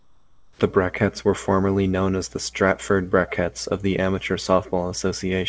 The Brakettes were formerly known as the Stratford Brakettes of the Amateur Softball Association.